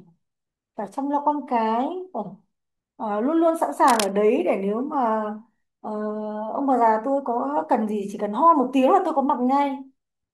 phải chăm lo con cái phải, ờ, luôn luôn sẵn sàng ở đấy để nếu mà ờ, ông bà già tôi có cần gì chỉ cần ho một tiếng là tôi có mặt ngay